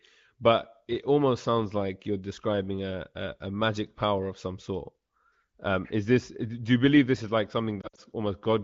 but it almost sounds like you're describing a a, a magic power of some sort um, is this do you believe this is like something that's almost god